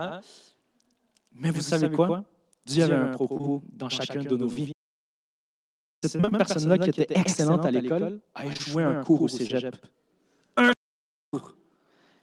Hein? Mais vous savez quoi? Dieu avait un propos dans chacun de nos vies. cette même personne-là qui était excellente à l'école a échoué un cours au cégep. Un cours.